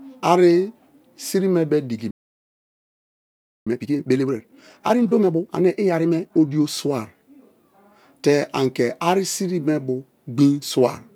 ari siri me bio diki me piki belewere. Ari indo me bo bo ane i̱ ari me ondio swai te ane ke ari seri me bo gbin swai.